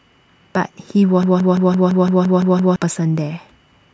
but he was person there